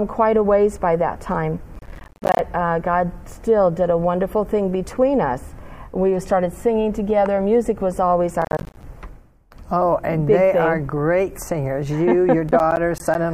quite a ways by that time. But uh, God still did a wonderful thing between us. We started singing together. Music was always our Oh, and they thing. are great singers. You, your daughter, son in